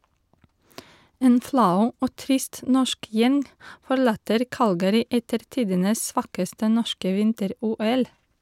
En flau og trist norsk gjeng forlater Calgary etter tidenes svakeste norske vinter-OL.